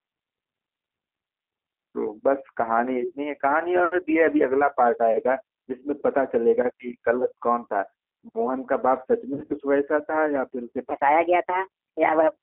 तो बस कहानी इतनी है कहानी और भी है अभी अगला पार्ट आएगा जिसमें पता चलेगा कि गलत कौन था मोहन का बाप सच में कुछ वैसा था या फिर उसे फंसाया गया था या वह